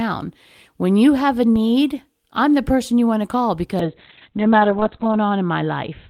down. When you have a need, I'm the person you want to call because no matter what's going on in my life,